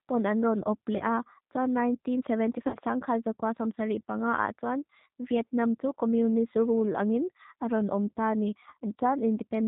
pon an ron op le a, tuan 1975 sang haza kwa som Saripanga a tuan, Vietnam tu, communist rule anin, a ron op ta ni, an tuan independence